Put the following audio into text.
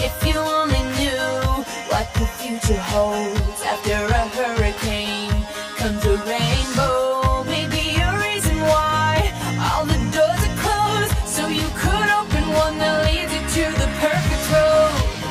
If you only knew what the future holds.